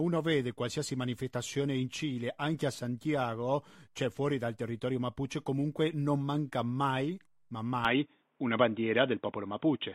uno vede qualsiasi manifestazione in Cile, anche a Santiago, cioè fuori dal territorio mapuche, comunque non manca mai, ma mai, una bandiera del popolo mapuche.